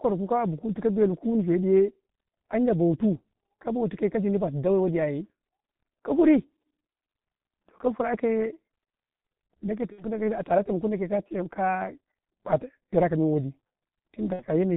kwaraku kawa buhu tukau belu, kunu feɗu yee, an ya bautu, ka bautuka yee, ka janii bata dawai ya yeee ka firii, do ka firaka yee, Ndage temiki kayee, a tara, taimken ne kaaa baka tsira ka me wadi tun da ka yanayi